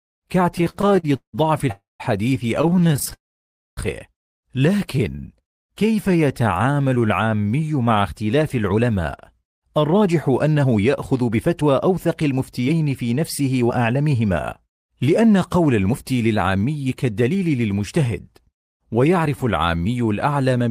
كاعتقاد ضعف الحديث أو نسخه. لكن كيف يتعامل العامي مع اختلاف العلماء؟ الراجح أنه يأخذ بفتوى أوثق المفتيين في نفسه وأعلمهما، لأن قول المفتي للعامي كالدليل للمجتهد، ويعرف العامي الأعلم